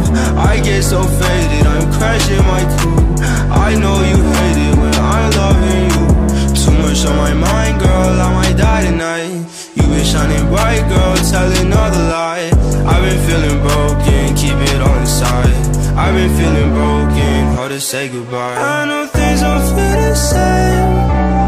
I get so faded, I'm crashing my crew I know you shining bright girl telling all the lies. I've been feeling broken, keep it on inside. I've been feeling broken, hard to say goodbye. I know things don't feel the same.